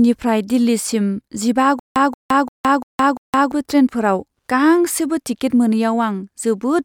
चेन्नाईनिफ्राय दिल्लीसिम जिबा ट्रेनफोराव गांसेबो टिकेट मोनैयाव आं जोबोद